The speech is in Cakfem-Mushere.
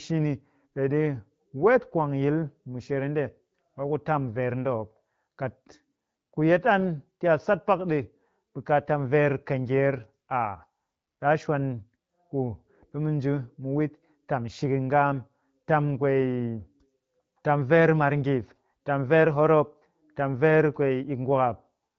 shini. Peeɗi weet kwang yil mushere nde, mop ku tam veer nde mop. Kat, ku yet an ti a sat pak ɗi. Kaa tam veer kanger, ah ɗaa shwan ku ɗimu nji mu wit tam shiki ngaam. Tam kwee, tam veer margif, tam veer horop, tam veer kwee ik'ngwakap,